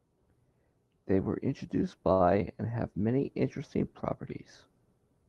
They were introduced by and have many interesting properties.